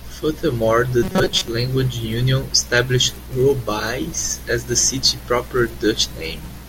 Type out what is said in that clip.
Furthermore, the Dutch Language Union established "Robaais" as the city's proper Dutch name.